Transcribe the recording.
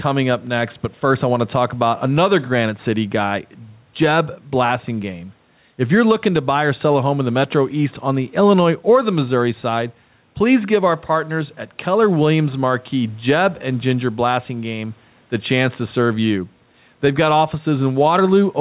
coming up next. But first, I want to talk about another Granite City guy, Jeb Game. If you're looking to buy or sell a home in the Metro East on the Illinois or the Missouri side, please give our partners at Keller Williams Marquee, Jeb and Ginger Game, the chance to serve you. They've got offices in Waterloo,